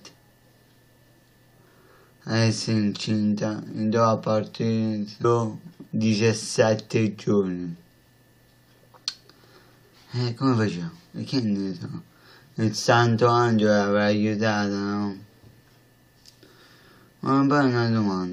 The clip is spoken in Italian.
a essere incinta dopo, partire, solo 17 giorni? E eh, come faceva? Perché è andato? il santo angelo l'avrà aiutata, no? Ma poi una domanda.